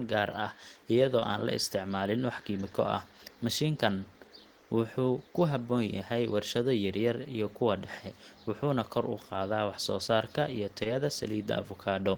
gaar ah, iyadoo aan la isticmaalin wax kiimiko ah. Mashiinkani wuxuu ku habboon yahay warshado yaryar iyo kuwa dhexe, wuxuuna kor u qaadaa wax-soosaarka iyo tayada saliidda avocado,